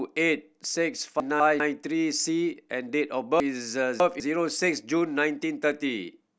eight six five nine three C and date of birth is zero six June nineteen thirty